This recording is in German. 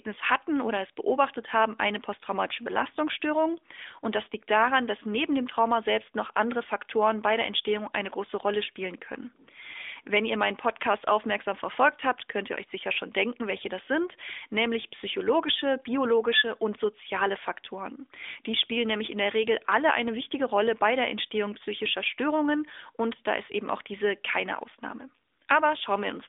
Erlebnis hatten oder es beobachtet haben, eine posttraumatische Belastungsstörung. Und das liegt daran, dass neben dem Trauma selbst noch andere Faktoren bei der Entstehung eine große Rolle spielen können. Wenn ihr meinen Podcast aufmerksam verfolgt habt, könnt ihr euch sicher schon denken, welche das sind, nämlich psychologische, biologische und soziale Faktoren. Die spielen nämlich in der Regel alle eine wichtige Rolle bei der Entstehung psychischer Störungen und da ist eben auch diese keine Ausnahme. Aber schauen wir uns